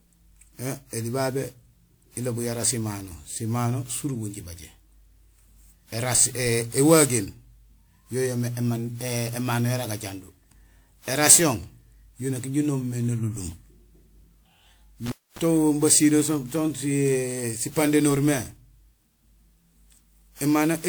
Ēli babé; ilobul yara simano. Simano surubo jibajé: éwagéén yo yoomé émano yara gajandu, érasihon yo nang jinoom ém nalunlum. ton basilé ton sipandénoor mé; émano